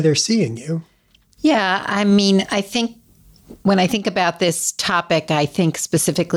they're seeing you? Yeah, I mean, I think when I think about this topic, I think specifically